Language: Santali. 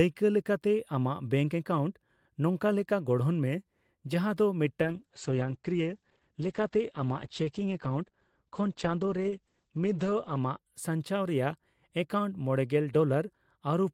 ᱫᱟᱹᱭᱠᱟ ᱞᱮᱠᱟᱛᱮ, ᱟᱢᱟᱜ ᱵᱮᱱᱠ ᱮᱠᱟᱩᱱᱤᱴ ᱱᱚᱝᱠᱟ ᱞᱮᱠᱟ ᱜᱚᱲᱦᱚᱱ ᱢᱮ, ᱡᱟᱦᱟ ᱫᱚ ᱢᱤᱫᱴᱟᱝ ᱥᱚᱭᱚᱝᱠᱨᱤᱭᱚ ᱞᱮᱠᱟᱛᱮ ᱟᱢᱟᱜ ᱪᱮᱠᱤᱱᱝ ᱮᱠᱟᱩᱱᱴ ᱠᱷᱚᱱ ᱪᱟᱸᱫᱚ ᱨᱮ ᱢᱤᱫᱷᱟᱣ ᱟᱢᱟᱜ ᱥᱟᱝᱪᱟᱣ ᱨᱮᱭᱟᱜ ᱮᱠᱟᱩᱱᱴ ᱢᱚᱲᱮᱜᱮᱞ ᱰᱚᱞᱟᱨ